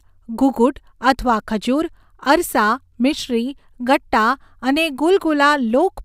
ઘુઘુટ અથવા ખજુર, અરસા, મિશ્રી, ગટ્ટા અને ગુલગુલા લોકપ્રિય